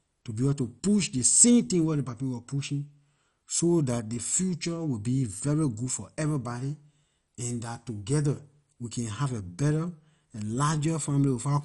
to be able to push ley same thing wer ley papay was pushing so dah ley future will be very good for everybody and that together we can have a better larger family without